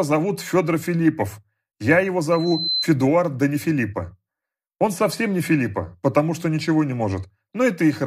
зовут Федор Филиппов. Я его зову Федуард да не Филиппа. Он совсем не Филиппа, потому что ничего не может. Но ну это и